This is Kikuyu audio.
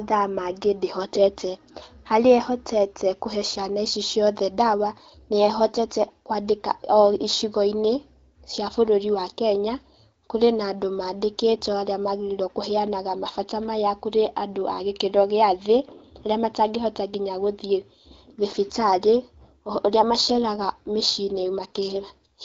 mathaa mangĩ ndĩhotete. Harĩa ĩhotete kũhe ciana ici ciothe ndawa, nĩ ĩhotete kwandĩka o icigo-inĩ cia bũrũri wa Kenya, kũrĩ na andũ mandĩkĩtwo arĩ magĩrĩirwo kũheanaga mabata maya kũrĩ andũ a gĩkĩro gĩa thĩ, arĩa matangĩhota nginya gũthiĩ thibitarĩ, arĩa maceraga mĩciĩ-inĩ makĩheaga